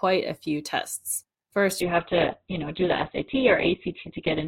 quite a few tests. First, you have to, you know, do the SAT or ACT to get